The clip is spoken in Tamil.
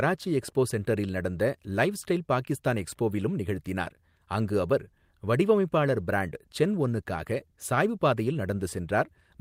கராச்சி எக்ஸ்போ சென்டரில் நடந்த லைஃப்ஸ்டைல் பாகிஸ்தான் எக்ஸ்போவிலும் நிகழ்த்தினார், அங்கு அவர் வடிவமைப்பாளர் பிராண்ட் சென்ஒனுக்காக சாய்வுப்பாதையில் நடந்து சென்றார்,